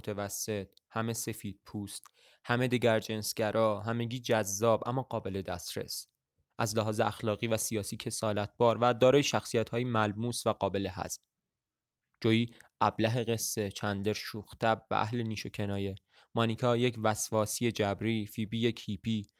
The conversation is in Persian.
متوسط، همه سفید پوست، همه جنسگرا، همگی جذاب اما قابل دسترس. از لحاظ اخلاقی و سیاسی که بار و دارای شخصیت های ملموس و قابل هضم. جویی ابله قصه چندر شوختب و اهل نیش و کنایه مانیکا یک وسواسی جبری فیبی یک